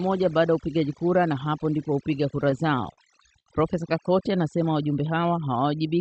mmoja baada ya upigaji kura, na hapo ndipo hupiga kura zao. Profesa Kakoti anasema wajumbe hawa hawawajibiki